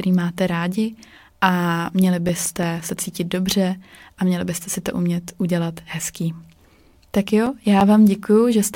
máte rádi a měli byste se cítit dobře a měli byste si to umět udělat hezký. Tak jo, já vám děkuji, že jste